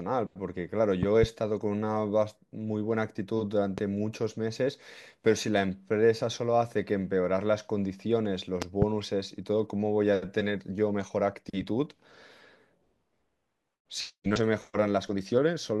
personal, porque claro, yo he estado con una bas- muy buena actitud durante muchos meses, pero si la empresa solo hace que empeorar las condiciones, los bonuses y todo, ¿cómo voy a tener yo mejor actitud? Si no se mejoran las condiciones, solo